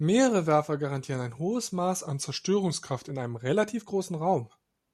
Mehrere Werfer garantierten ein hohes Maß an Zerstörungskraft in einem relativ großen Raum.